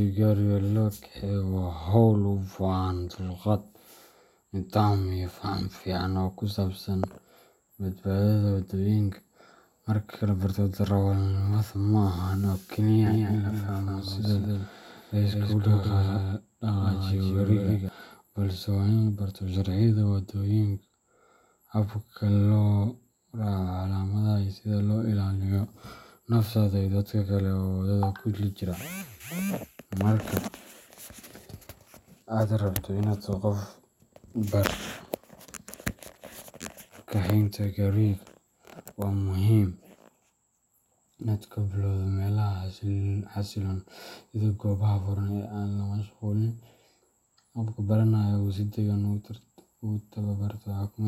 gaariga loo kaxeeyo waa hawl u baahan dulqaad, nidaam, iyo faham fiican oo ku saabsan badbaadada waddooyinka. Marka la barto darawalnimada, ma ahan oo keliya in la fahmo sida la iskugu dhaqaajiyo gaariga, balse waa in la barto sharciyada waddooyinka, habka loo raaco calaamadaha, iyo sida loo ilaaliyo naftaada iyo dadka kale ee waddada kula jira. Marka aad rabto in aad qof barato kaxeynta gaariga, waa muhiim inaad ka bilowdo meelaha xasilloon sida goobaha furan ee aan la mashquulin, si qofka baranaya uu si deggan ugu tababarto xakameynta